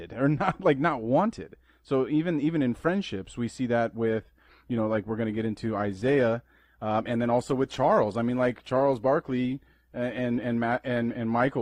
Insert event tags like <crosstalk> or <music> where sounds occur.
or <laughs> not like not wanted. So even even in friendships, we see that with you know like we're going to get into Isiah, um, and then also with Charles. I mean like Charles Barkley and and Matt and and Michael